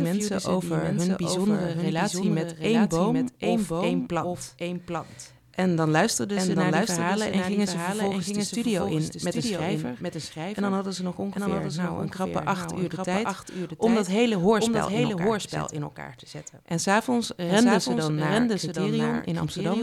interviewden ze die mensen over hun bijzondere relatie met één boom of één plant. En dan luisterden ze naar die verhalen en gingen ze vervolgens de studio in met een schrijver en dan hadden ze nog ongeveer nou, een krappe acht uur de tijd om dat hele hoorspel in elkaar te zetten. En s'avonds renden ze dan naar Criterion